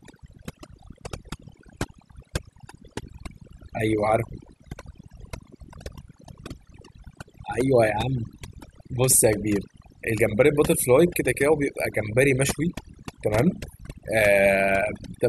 ايوه عارفه ايوه يا عم بص يا كبير الجمبري الباتر فلاي كده كده هو بيبقى جمبري مشوي تمام آه بتبقى